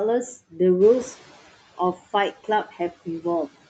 regardless the rules of Fight Club have evolved